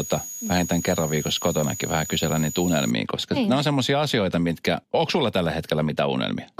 tota mm. vähintään kerran viikossa kotonakin vähän kysellä niitä unelmia, koska Ei. Niin. ne on semmoisia asioita, mitkä, onko sulla tällä hetkellä mitä unelmia?